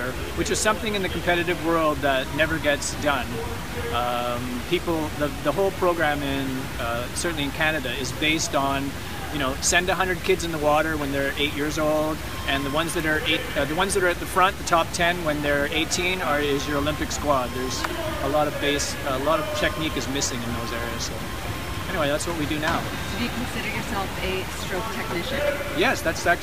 which is something in the competitive world that never gets done. Um, people, the, the whole program in, uh, certainly in Canada, is based on you know, send 100 kids in the water when they're eight years old, and the ones that are eight, uh, the ones that are at the front, the top 10 when they're 18, are is your Olympic squad. There's a lot of base, a lot of technique is missing in those areas. So anyway, that's what we do now. So do you consider yourself a stroke technician? Yes, that's actually